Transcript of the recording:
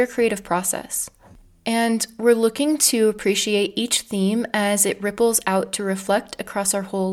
creative process. And we're looking to appreciate each theme as it ripples out to reflect across our whole